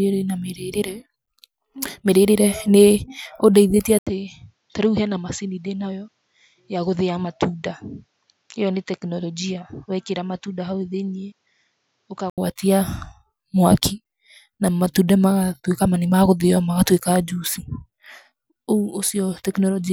mwĩrĩ na mĩrĩĩre. Mĩríĩre nĩ ũndeithĩtie atĩ ta rĩũ hena macĩnĩ ndĩnayo yagũthia matũnda iyo nĩ tekinoronjĩ wekĩra matũnda haũ thĩĩnie ũkagwatia mwakĩ na matũnda magatũĩka nĩmegũthio magatũika juĩcĩ ũgũo tekinoronjĩ